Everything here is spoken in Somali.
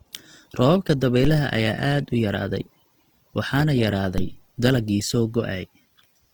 Roobabka dabeylaha ayaa aad u yaraaday, waxaana yaraaday dalaggii soo go�ay.